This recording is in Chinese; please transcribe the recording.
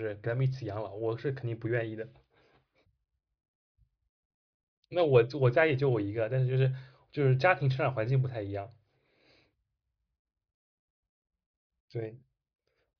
是跟他们一起养老，我是肯定不愿意的。那我我家也就我一个，但是就是就是家庭成长环境不太一样。对，